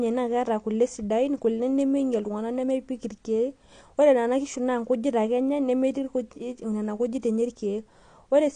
naa keeta kule sidain kule nemeinyial iltung'anka, nemepik irkeek. Ore nena kishu naa nkujit ake enya, ore nena kishu nemetii nkujit enye irkeek. Ore